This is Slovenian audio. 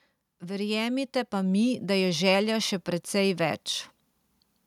Verjemite pa mi, da je želja še precej več.